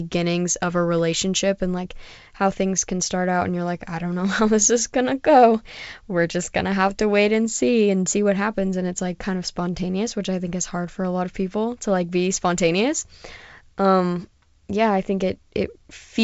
beginnings of a relationship and like how things can start out, and you're like, I don't know how this is gonna go. We're just gonna have to wait and see and see what happens. And it's like kind of spontaneous, which I think is hard for a lot of people to like be spontaneous. Um, yeah, I think it it